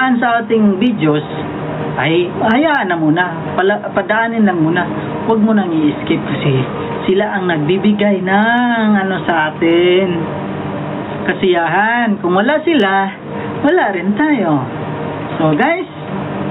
sa ating videos, ay hayaan na muna. Pala, padaanin lang muna. Huwag mo nang i-skip kasi sila ang nagbibigay ng ano sa atin. Kasiyahan. Kung wala sila, wala rin tayo. So guys,